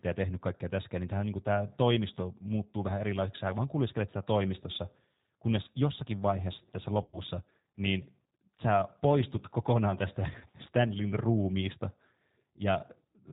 ja tehnyt kaikkea tässäkin, niin, tähän, niin kuin tämä toimisto muuttuu vähän erilaiseksi, sä vaan kuliskelet sitä toimistossa, kunnes jossakin vaiheessa tässä lopussa, niin sä poistut kokonaan tästä Stanlin ruumiista ja